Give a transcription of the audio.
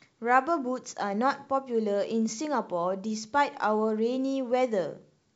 rubber boots are not popular in Singapore despite our rainy weather